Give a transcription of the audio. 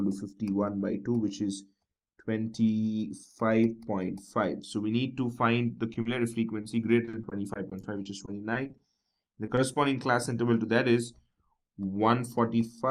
to 51 by 2, which is 25.5 so we need to find the cumulative frequency greater than 25.5 which is 29 the corresponding class interval to that is 145